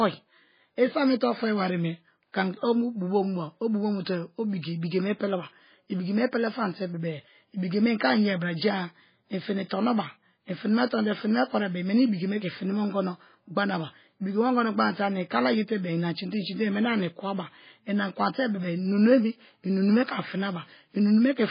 isam me te o foi ba mu te-e o ibike me pelaba ibike me pele famate bebe-e ibike i ke ani yea bra jein-a i fini tono ba i fini me tonote finime kokrie be-e i meni ibike me ke finime ongono gbanaba ibike me ongona gbanate ani kala ye te-e i ani sini te i ani sin te-e meni ani kwaba i ani kwa te bebe-e nunu emi i nunu me ke ani finaba, i munu me ke